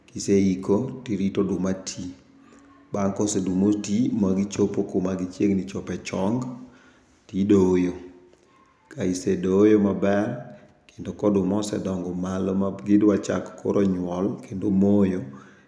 Kiseyiko tirito oduma ti. Bang' koseduma ti, magichopo kuma gichiegni chopo e chong, tidoyo. Ks isedoyo maber, kendo ka oduma osedongo malo ma gidwachako koro nyuol, kendo moyo,